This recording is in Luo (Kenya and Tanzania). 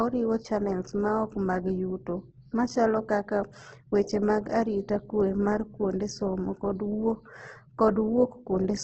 oriwo channels maok mag yuto machalo kaka weche mag arita kwee mar kuonde somo kod wuok kuonde